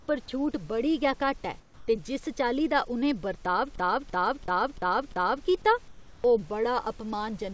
उप्पर छूट बड़ी गै घट्ट ऐ ते जिस चाल्ली दा उ'नें बर्ताव कीता ओह् बड़ा अपमानजनक